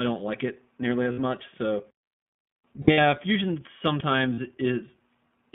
I don't like it nearly as much. So, yeah, fusion sometimes is